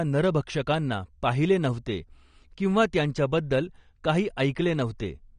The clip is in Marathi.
नरभक्षकांना पाहिले नव्हते किंवा त्यांच्याबद्दल काही ऐकले नव्हते.